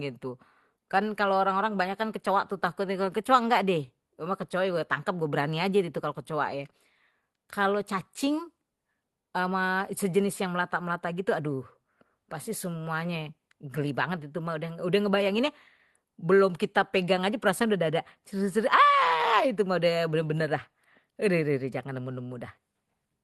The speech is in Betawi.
gitu, kan kalau orang-orang kebanyakan kecoa tuh takut kecoa enggak deh, gua mah kecoa juga cakep gua berani aja gitu kalau kecoa ya kalau cacing ama sejenis yang melata gitu aduh udah ngebayanginnye, belon kita pegang aje perasaan udah ada itu mah udah bener bener dah, jangan nemu nemu dah.